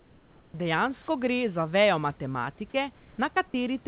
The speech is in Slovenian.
Dejansko gre za vejo matematike, na kateri